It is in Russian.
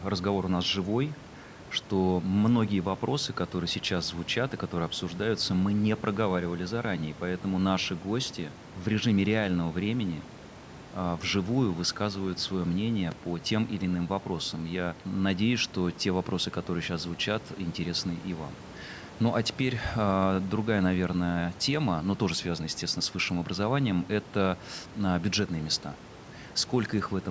разговор у нас живой, что многие вопросы, которые сейчас звучат и которые обсуждаются, мы не проговаривали заранее. Поэтому наши гости в режиме реального времени а, вживую высказывают свое мнение по тем или иным вопросам. Я надеюсь, что те вопросы, которые сейчас звучат, интересны и вам. Ну а теперь а, другая, наверное, тема, но тоже связанная, естественно, с высшим образованием, это а, бюджетные места – Сколько их в этом